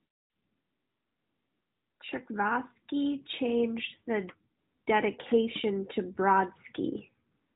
Tchaikovsky changed the dedication to Brodsky.